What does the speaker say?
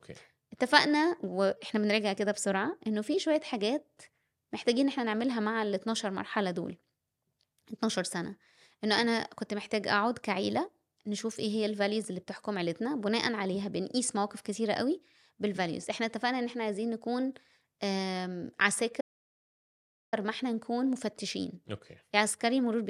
اوكي اتفقنا واحنا بنراجع كده بسرعه انه في شويه حاجات محتاجين احنا نعملها مع ال 12 مرحله دول 12 سنه انه انا كنت محتاج اقعد كعيله نشوف ايه هي الفاليوز اللي بتحكم عيلتنا بناء عليها بنقيس مواقف كثيره قوي بالفاليوز احنا اتفقنا ان احنا عايزين نكون آمم، عساكر ما احنا نكون مفتشين اوكي يعني عسكري مرور